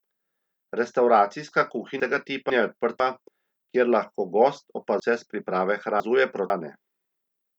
Restavracijska kuhinja je odprtega tipa, kjer lahko gost opazuje proces priprave hrane.